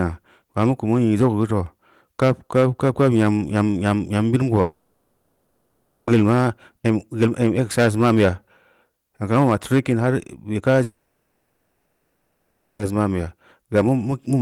bingmu kum mu nyoi zogeu gu too, kab kab kab kab njam njam birum ko geul ma em exercise ma’n beya nyani kanu mall ma’ trekking baa bekaji exercise ma’n beya gam mu